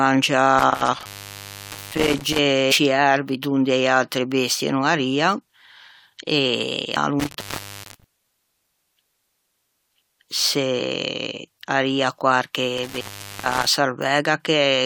mangiâ scî erboi donde e atre bestie no arrian e se arria quarche sarvæga che